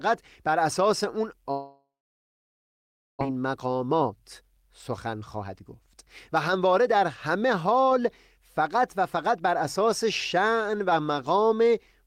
فقط بر اساس اون ترین مقامات سخن خواهد گفت و همواره در همه حال فقط و فقط بر اساس شعن و مقام